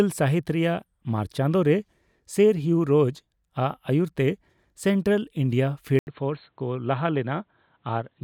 ᱥᱟᱹᱦᱤᱛ ᱨᱮᱭᱟᱜ ᱢᱟᱨᱪ ᱪᱟᱸᱫᱳ ᱨᱮ, ᱥᱮᱨ ᱦᱤᱭᱩ ᱨᱳᱡᱽ ᱟᱜ ᱟᱭᱩᱨ ᱛᱮ, ᱥᱮᱱᱴᱨᱟᱞ ᱤᱱᱰᱤᱭᱟ ᱯᱷᱤᱞᱰ ᱯᱷᱳᱨᱥ ᱠᱚ ᱞᱟᱦᱟ ᱞᱮᱱᱟ ᱟᱨ